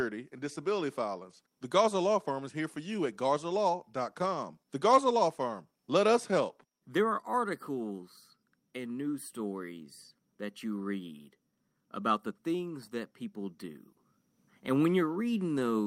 Security and disability filings. The Garza Law Firm is here for you at GarzaLaw.com. The Garza Law Firm, let us help. There are articles and news stories that you read about the things that people do. And when you're reading